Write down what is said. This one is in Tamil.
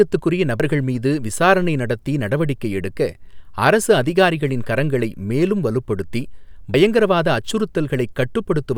சந்தேகத்துக்குரிய நபர்கள் மீது விசாரணை நடத்தி நடவடிக்கை எடுக்க அரசு அதிகாரிகளின் கரங்களை மேலும் வலுப்படுத்தி பயங்கரவாத அச்சுறுத்தல்களைக் கட்டுப்படுத்துவதே